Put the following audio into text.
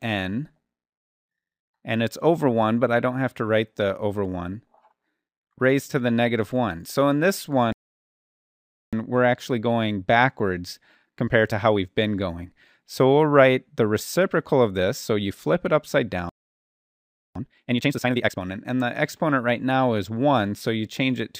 And it's over 1, but I don't have to write the over 1 raised to the negative 1. So in this one, we're actually going backwards compared to how we've been going. So we'll write the reciprocal of this. So you flip it upside down and you change the sign of the exponent. And the exponent right now is 1, so you change it